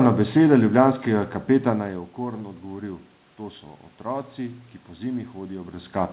na besede ljubljanskega kapetana je Okorn odgovoril: "To so otroci, ki pozimi hodijo brez